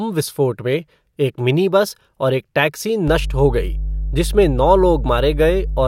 बम विस्फोट में एक मिनी बस और एक टैक्सी नष्ट हो गई, जिसमें नौ लोग मारे गए